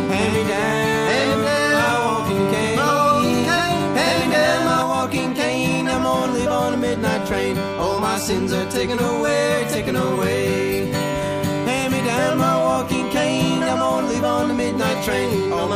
sins are taken away, taken away. Hand me down my walking cane, I'm gonna leave on the midnight train. All